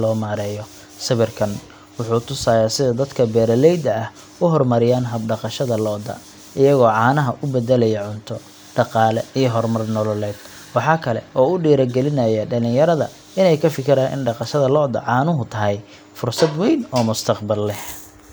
loo maareeyo. Sawirkan wuxuu tusayaa sida dadka beeraleyda ahi u horumariyeen habka dhaqashada lo’da, iyagoo caanaha u beddelaya cunto, dhaqaale iyo horumar nololeed. Waxa kale oo uu dhiirrigelinayaa dhalinyarada inay ka fikiraan in dhaqashada lo’da caanuhu tahay fursad weyn oo mustaqbal leh.